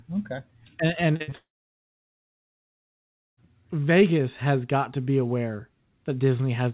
Okay and, and it's Vegas has got to be aware that Disney has